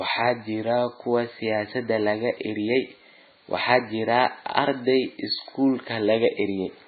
Waxaa jira kuwa siyaasad laga eryay, waxaa jira arday iskuulkii laga eryay.